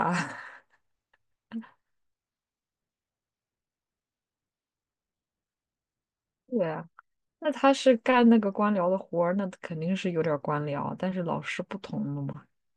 对啊，那他是干那个官僚的活儿，那肯定是有点儿官僚，但是老师不同了嘛。